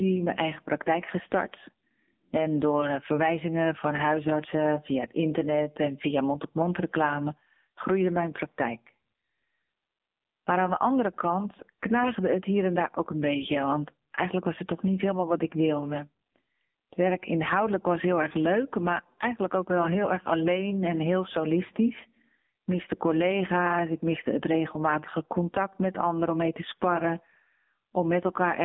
mijn eigen praktijk gestart. En door eh, verwijzingen van huisartsen via het internet en via mond-op-mond reclame groeide mijn praktijk. Maar aan de andere kant knaagde het hier en daar ook een beetje, want eigenlijk was het toch niet helemaal wat ik wilde. Het werk inhoudelijk was heel erg leuk, maar eigenlijk ook wel heel erg alleen en heel solistisch. Ik miste collega's, ik miste het regelmatige contact met anderen om mee te sparren om met elkaar